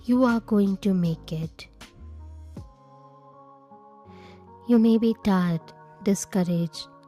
You are going to make it. You may be tired, discouraged,